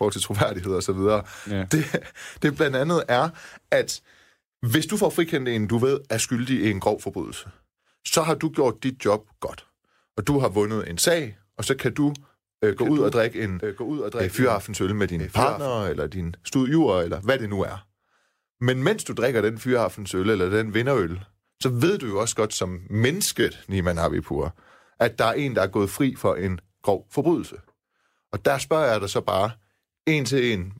forhold til troværdighed osv., Yeah. det, det blandt andet er, at hvis du får frikendt en, du ved er skyldig i en grov forbrydelse, så har du gjort dit job godt, og du har vundet en sag, og så kan du øh, gå ud og drikke en øh, fyraftensøl med din partner, eller din studiejurer, eller hvad det nu er. Men mens du drikker den fyraftensøl, eller den vinderøl, så ved du jo også godt som mennesket, Niman Havipur, at der er en, der er gået fri for en grov forbrydelse. Og der spørger jeg dig så bare, en til en,